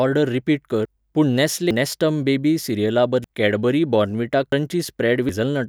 order repeat कर, पूण Nestle Nestum baby सिरियलाबदला कॅडबरी बॉर्नव्हिटा क्रंची स्प्रॅड हेझलनटाचीं